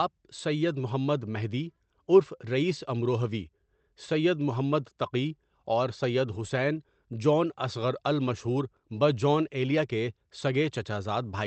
سید محمد مہدی عرف رئیس امروہوی ، سید محمد تقی اور سید حسین جون اصغر المشہور بہ جون ایلیا کے سگے چچا زاد بھائی